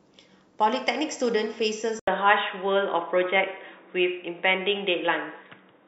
polytechnic student faces the harsh world of projects with impending deadlines